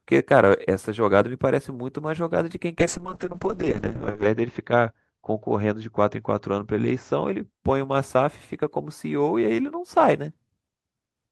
Porque, cara, essa jogada me parece muito uma jogada de quem quer se manter no poder, né? Ao invés dele ficar concorrendo de quatro em quatro anos para eleição, ele põe uma SAF, fica como CEO e O e aí ele não sai, né?